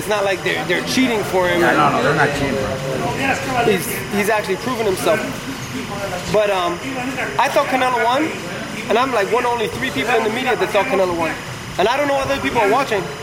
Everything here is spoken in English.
It's not like they're they're cheating for him. Yeah, no, no, they're not cheating. him. He's, he's actually proven himself. But um, I thought Canelo won, and I'm like one of only three people in the media that thought Canelo won. And I don't know what other people are watching.